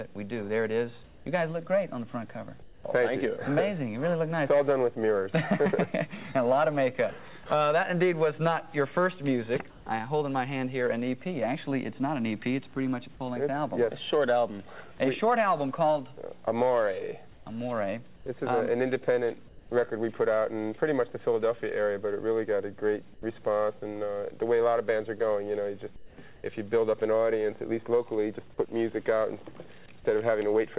it? We do. There it is. You guys look great on the front cover. Oh, thank, thank you. you. It's amazing. You really look nice. It's all done with mirrors. and a lot of makeup. Uh, that indeed was not your first music. I hold in my hand here an EP. Actually, it's not an EP. It's pretty much a full-length album. Yes. It's a short album. A we, short album called... Amore. Amore. This is um, a, an independent record we put out in pretty much the Philadelphia area, but it really got a great response. And uh, the way a lot of bands are going, you know, you just if you build up an audience, at least locally, just put music out and, instead of having to wait for